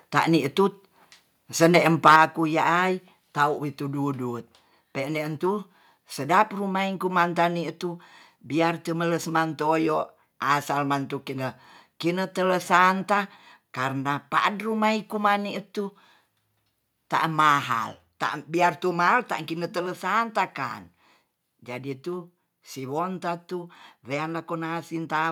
tanitut sende empaku ya'ai tau witu dudut penden tu sedap rumai kumangtani tu biar cumelus mantoyo asal mantu kengga kinet telesanta karna pa andru maiku kumani tu ta angma mahal biar cuma harta ikine tele santa kan jadi tu siwontatu reana ko nasintawa